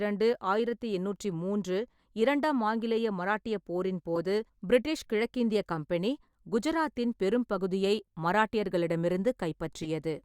இரண்டு-ஆயிரத்தி எண்ணூற்றி மூன்று இரண்டாம் ஆங்கிலேய மராட்டிய போரின் போது, பிரிட்டிஷ் கிழக்கிந்திய கம்பெனி குஜராத்தின் பெரும்பகுதியை மராட்டியர்களிடமிருந்து கைப்பற்றியது.